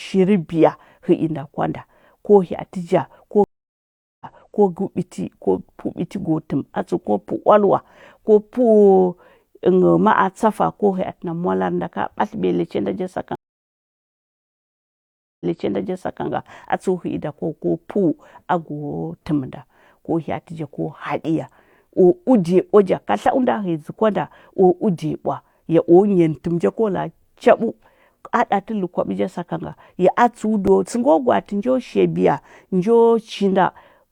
shishirbiya həi nda kwa nɗa, ko hyaati ja ko gəu ɓiti ko pəu biti go təm atsəu ko pəu ulwa ko pəu ma’a tsafa ko hya’ati na mwalari nda ka ɓatləɓiya iya cha nda sakan ga atsəu həi da kw awa ko pəu a go təm nda ko hya’ati ja ko hadiya o udi ya bwaja katla’u nɗa həya dzə ka nɗa o uɗiya bwa, ya o n ya ndi təm ja ko la’a chabəu aɗati ləkwabə ja sakanga va atsəu ɗo səngo gwaati njo shabiya, njo chinda